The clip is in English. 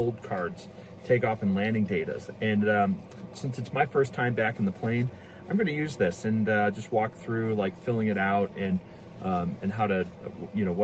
TOLD cards, takeoff and landing datas. And um, since it's my first time back in the plane, I'm gonna use this and uh, just walk through like filling it out and um, and how to, you know, what